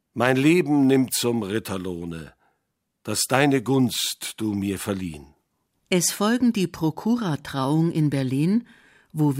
Mein Leben nimmt zum Ritterlohne, dass deine Gunst du mir verliehen. Es folgen die Prokuratrauung in Berlin, wo